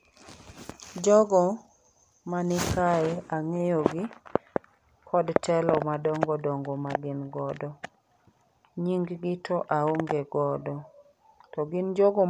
Jogo mani kae ang'eyo gi kod telo madongo dongo ma gin godo . Nying gi to aonge godo ,to gin jogo